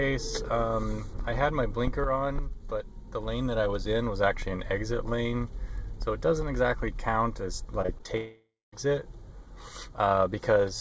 case, um, I had my blinker on, but the lane that I was in was actually an exit lane, so it doesn't exactly count as like taking exit uh, because